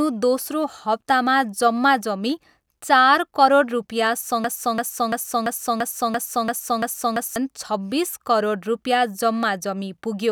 दोस्रो हप्तामा जम्माजम्मी चार करोड रुपियाँ सङ्कलन छब्बिस करोड रुपियाँ जम्माजम्मी पुग्यो।